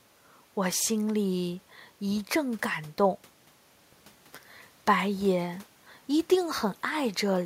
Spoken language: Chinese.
”我心里一阵感动。白爷一定很爱这